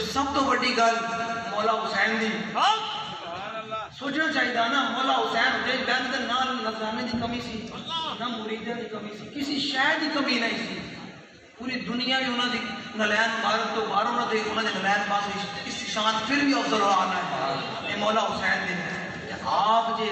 तो सब तो बड़ी गल मौला हुसैन दी हां सोचना चाहिए ना मौला हुसैन दे बैन दे नाल नजराने दी कमी सी ना मुरीदां दी कमी सी किसी शय दी कमी नहीं सी दुनिया ਵੀ उन्होंने नलैन मार तो ਤੋਂ उन्होंने उन्होंने नलैन पास ਦੇ ਨਲੈਨ ਪਾਸ ਇਸ ਸ਼ਾਨ ਫਿਰ ਵੀ ਅਫਜ਼ਲ ਆਣਾ ਹੈ ਇਹ ਮੌਲਾ ਹੁਸੈਨ ਦੇ